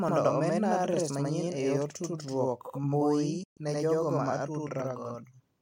mondo omedna adres manyien e yor tdruok ar mbui ne jogo ma atudo ra godo.